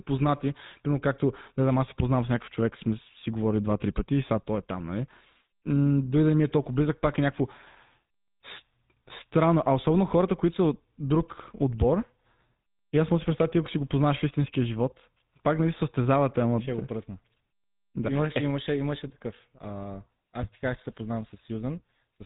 познати, примерно както, не знам, аз се познавам с някакъв човек, сме си говорили два-три пъти и сега той е там, нали? дори да не ми е толкова близък, пак е някакво странно, а особено хората, които са от друг отбор, и аз мога си представя ти, ако си го познаваш в истинския живот, пак нали състезавате, ама... Ще го пръсна. Да. Имаше, е. имаше, имаше такъв. А, аз ти казах, че се познавам с Сюзан, с